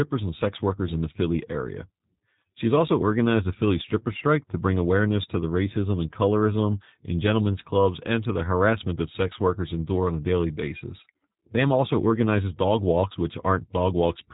strippers and sex workers in the Philly area. She's also organized a Philly Stripper Strike to bring awareness to the racism and colorism in gentlemen's clubs and to the harassment that sex workers endure on a daily basis. BAMM also organizes dog walks, which aren't dog walks per